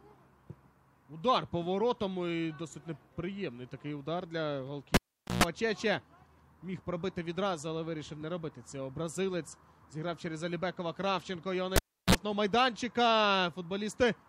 Удар поворотом і досить неприємний такий удар для голкіпера. Очече. Міг пробити відразу, але вирішив не робити цього. Бразилець зіграв через Алібекова Кравченко. Його навіз штрафного майданчика. Футболісти.